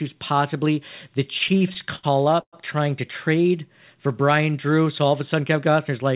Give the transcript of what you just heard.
Possibly the Chiefs call up trying to trade for Brian Drew. So all of a sudden, Kev Costner's like,